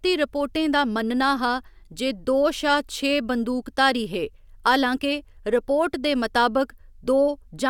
रिपोर्टें दा मन्नना हा जे दो शा छे बंदूकधारी हे, हालां के, रिपोर्ट दे मताबक दो